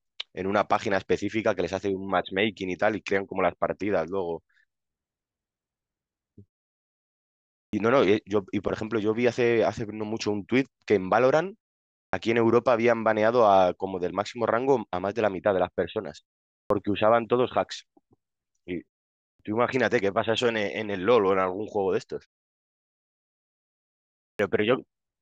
en una página específica que les hace un matchmaking y tal y crean como las partidas luego. Y no, no, eh, yo, y por ejemplo, yo vi hace, hace no mucho un tuit que en Valorant aquí en Europa habían baneado a como del máximo rango a más de la mitad de las personas porque usaban todos hacks. Y, y tú imagínate que pasa eso en, e- en el LOL o en algún juego de estos. Pero, pero yo,